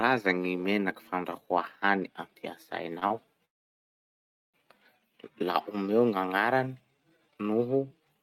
karaza gny menaky fandrahoa hany ampiasainao? La omeo gn'agnarany noho